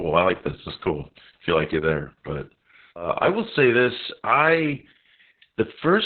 I like this. It's cool. I feel like you're there, but uh, I will say this: I the first